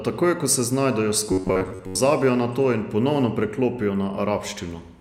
takoj ko se znajdejo skupaj, pozabijo na to in ponovno preklopijo na arabščino.